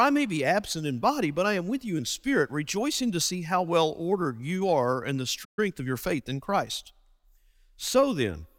I may be absent in body, but I am with you in spirit, rejoicing to see how well ordered you are and the strength of your faith in Christ. So then,